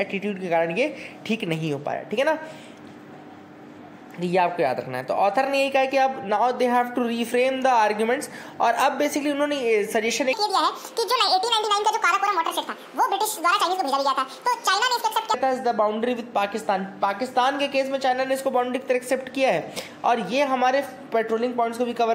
attitude के कारण ये ठीक नहीं हो पाया ठीक है ना तो ये आपको याद रखना है तो ऑथर ने यही कहा कि अब now they have to reframe the arguments और अब बेसिकली उन्होंने सजेशन एक ये दिया है कि जो 1899 का जो काराकोरम वाटर शेड था वो ब्रिटिश द्वारा चाइनीज़ को भेजा भी गया था तो चाइना ने इसको एक्सेप्ट किया था as the boundary with Pakistan Pakistan के केस में चाइना ने इसको बाउंड्री की तरह एक्सेप्ट किया है और ये हमारे पेट्रोलिंग पॉइंट्स को भी कवर